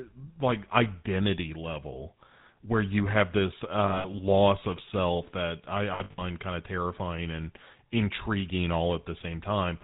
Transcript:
like identity level where you have this uh, loss of self that I, I find kind of terrifying and intriguing all at the same time.